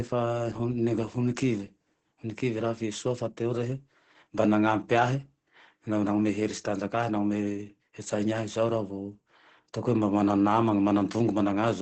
lefa ho nikivy e, ho nikivy raho fa soa fa teo rehe mba nanampy ahe naho nanome hery sy tanjaky ahy nanome heri-tsaine ahy zao raho vô ataoko hoe mba mana namane, manan-dongo mananazo